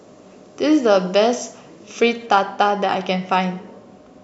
this is the best Fritada that I can find